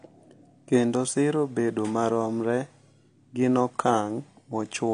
Kendo siro bedo maromre gin okang’ mochuno